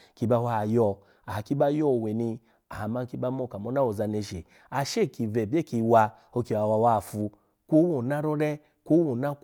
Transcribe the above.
kiba wa yo aha kiba yo owe ni aha man kiba mo mona woza neshi, ashe ki bwe ebye kiwa, okiwa wa fu, kwo owona rore kwo owono